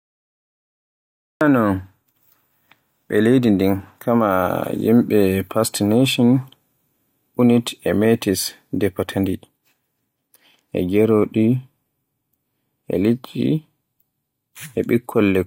aranon ɓe leydi ndin kama yimɓe First Nation, INuit, e Métis defata ndu e geroɗe, e liɗɗi e ɓikkol